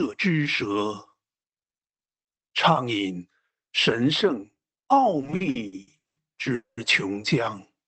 者之舌，畅饮神圣奥秘之琼浆；